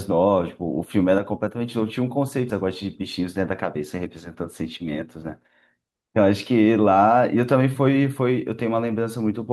novas. Tipo, o filme era completamente novo, tinha um conceito negócio de bichinhos dentro da cabeça representando sentimentos, né? Eu acho que lá. E eu também foi, foi. Eu tenho uma lembrança muito